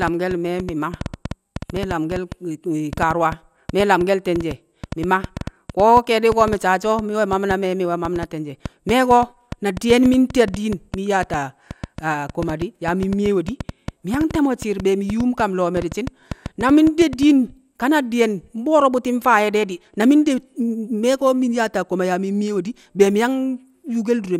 lamke̱l me̱e̱ mi̱ ma. Me̱ lamke̱l kaaru̱wa, me̱ lamke̱l tẹnjẹ mi̱ ma. Ko̱ ke̱e̱du̱ ko̱ mi̱ saa so̱, me̱ mam na me̱e̱, me̱ mam na te̱nje̱. Me̱e̱ ko̱ na di̱ye̱n mi̱ nta diin mi̱ nyaata a- a koma di̱, yaa mi̱ mmiyewe di̱, mi̱ yang te̱mo̱shi̱ be̱e̱ mi̱ yuum kam lo̱o̱ me̱ di̱shi̱n. Na mi̱ nde diin ka na di̱yẹn nbo̱o̱ro̱ bu̱ti̱ nfayẹ de̱ di̱, na mi̱ nde me̱e̱ ko̱ mi̱ nyaata koma yaa mi̱ mmiyewe di̱, be̱e̱ mi̱ yang yuukel dure